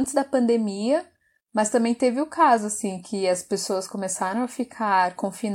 antes da pandemia, mas também teve o caso assim que as pessoas começaram a ficar